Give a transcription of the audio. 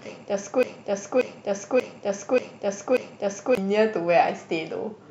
the school near to where I stay though